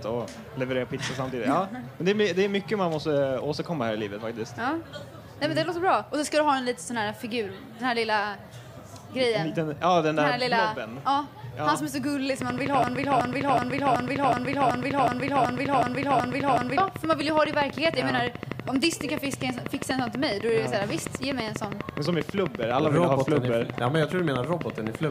och levererar pizza samtidigt. Ja. Men det är, det är mycket man måste eh, åstadkomma här i livet faktiskt. Ja. Nej men det låter bra. Och så ska du ha en liten sån här figur, den här lilla grejen. Liten, ja, den, där blobben. ja, ja. Han som är så gullig som man vill ha. Ja. Ja, för man vill ju ha det i verkligheten. Jag menar, om Disney kan fiska en, fixa en sån till mig, då är det ja. såhär, visst, ge mig en sån. Men som i Flubber, alla vill roboten ha Flubber. I, ja, men jag tror du menar roboten i Flubber.